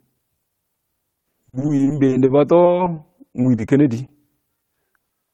buyi ingbeen dɪ batts ingwi kene dɪ